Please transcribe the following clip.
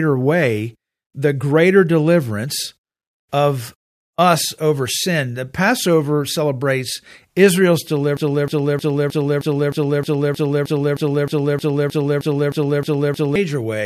way the greater deliverance of us over sin. The Passover celebrates Israel's deliverance major way,